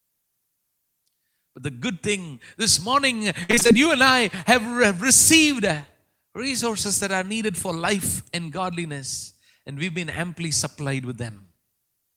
But the good thing this morning is that you and I have, received resources that are needed for life and godliness, and we've been amply supplied with them.